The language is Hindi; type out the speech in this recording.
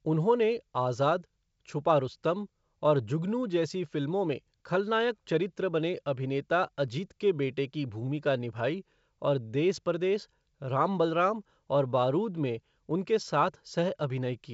उन्होंने 'आज़ाद', 'छुपा रुस्तम' और 'जुगनू' जैसी फिल्मों में खलनायक चरित्र बने अभिनेता अजीत के बेटे की भूमिका निभाई और 'देस परदेस', 'राम बलराम' और 'बारूद' में उनके साथ सह अभिनय